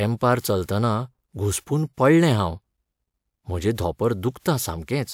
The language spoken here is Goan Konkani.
रॅम्पार चलतना घुस्पून पडलें हांव. म्हजें धोंपर दुखता सामकेंच.